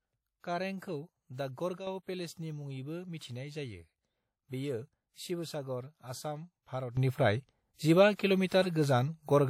करेंग'खौ द' गढ़गांव पेलेसनि मुङैबो मिथिनाय जायो, बेयो शिवसागर, आसाम, भारतनिफ्राय 15 किल'मिटार गोजान